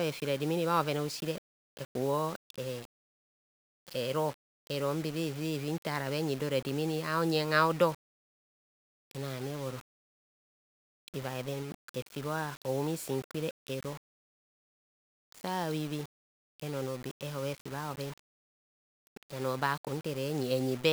bhefi rademene bha bhoven a'osire ekubho e ero eron be bhevibhevi ntara bhe nyi dor rademene a'onyen odor enani ebhoro eva bheven evi bha howum isin kwere ero sabhe bhen enono be ehop efi bha bhoven bhano baku nta erenyi enyibe